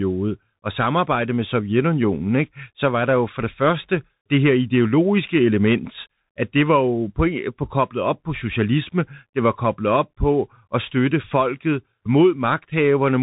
og samarbejde med Sovjetunionen, ikke, så var der jo for det første det her ideologiske element, at det var jo på, på koblet op på socialisme, det var koblet op på at støtte folket mod magthaverne,